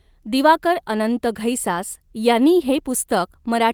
दिवाकर अनंत घैसास यांनी हे पुस्तक मराठीत